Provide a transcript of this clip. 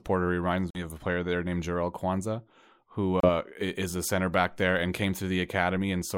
supporter, he reminds of a player there named Jarell Quansah, who uh, is a center back there and came through the academy and sort